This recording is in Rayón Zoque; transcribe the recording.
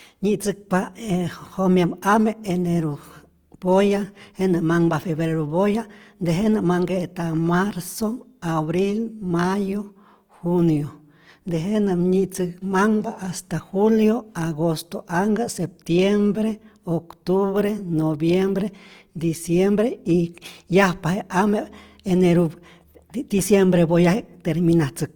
Nyitzäkpa e jomyep ame' eneru poya, jenä' manhpa febreru boya, tejenä manhke'ta marzu abril mayo junio, tejenä nyitzäk manhpa hasta julio agosto' anhkä' septiembre octubre noviembre diciembre y yajpa je ame' eneru diciembre poyaji'k terminatzäkpa.